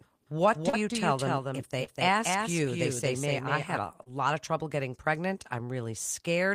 What do you tell them if they ask you, they say, May, I had a lot of trouble getting pregnant. I'm really scared